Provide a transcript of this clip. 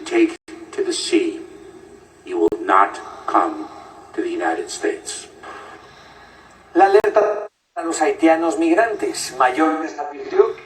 la alerta los haitianos migrantes. Mallorca se advirtió que